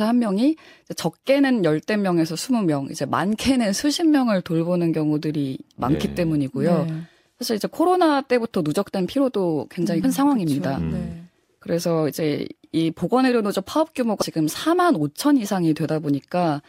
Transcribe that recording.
한 명이 적게는 열대 명에서 스무 명, 이제 많게는 수십 명을 돌보는 경우들이 많기 네. 때문이고요. 네. 사실 이제 코로나 때부터 누적된 피로도 굉장히 음, 큰 상황입니다. 그렇죠. 네. 그래서 이제 이 보건의료노조 파업 규모가 지금 4만 5천 이상이 되다 보니까